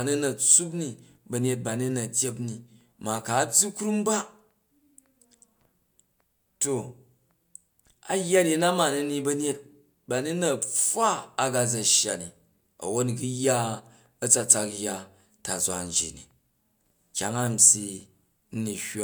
nun na tsuup ni ba̱nyet ba nu n na dyep ni, ma ku a byyi krum ba to a yya ryen a mani ni banyet ba nu n na pfwa a ga za shya ni a̱won u guyya a̱tsatsak yya a̱ntazwa nji ni, kyama a n byyi n nu hywa